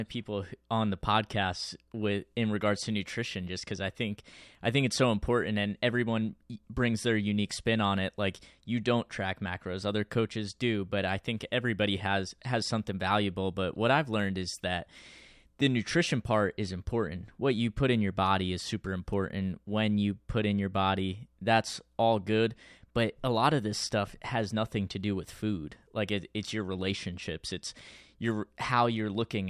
of people on the podcast with in regards to nutrition, just because I think I think it's so important, and everyone brings their unique spin on it. Like you don't track macros, other coaches do, but I think everybody has has something valuable. But what I've learned is that the nutrition part is important. What you put in your body is super important. When you put in your body, that's all good but a lot of this stuff has nothing to do with food like it, it's your relationships it's your how you're looking